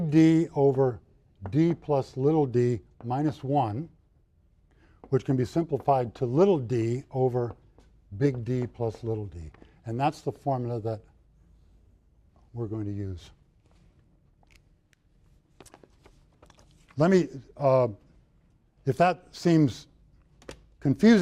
D over D plus little d minus 1, which can be simplified to little d over big D plus little d. And that's the formula that we're going to use. Let me, uh, if that seems confusing